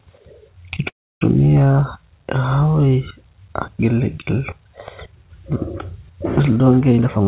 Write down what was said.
Kitumiai irharoii agilgil irdongeii le sarngab